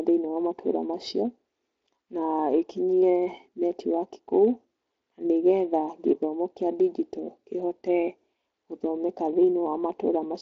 thĩinĩ wa matũra macio, na ĩkinyie netiwaki kũu nĩgetha gĩthomo kĩa ndinjito kĩhote gũthomeka thĩinĩ wa matũra